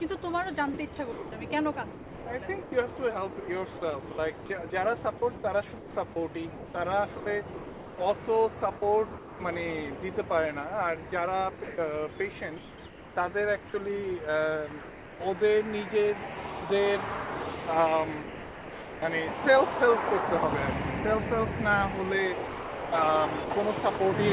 কিন্তু তোমারও জানতে ইচ্ছা করতো যে আমি কেন কাঁদতেছি I think you have to help yourself like যারা সাপোর্ট তারা শুধু সাপোর্টই তারা আসলে অত সাপোর্ট মানে দিতে পারে না আর যারা পেশেন্ট তাদের অ্যাকচুয়ালি ওদের নিজেদের মানে সেলফ হেল্প করতে হবে আর কি সেলফ হেল্প না হলে কোনো সাপোর্টই